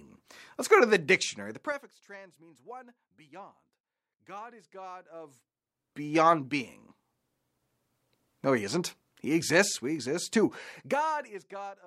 Let's go to the dictionary. The prefix trans means one, beyond. God is God of beyond being. No, he isn't. He exists, we exist too. God is God of